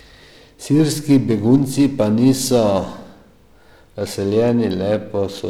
Sirski begunci pa niso razseljeni le po